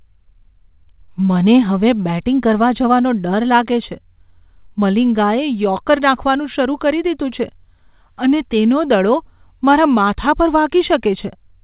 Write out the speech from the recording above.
મને હવે બેટિંગ કરવા જવાનો ડર લાગે છે. મલિંગાએ યૉર્કર નાખવાનું શરૂ કરી દીધું છે અને તેનો દડો મારા માથા પર વાગી શકે છે.